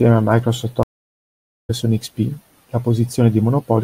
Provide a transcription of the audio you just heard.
a Microsoft versione XP, la posizione di monopolio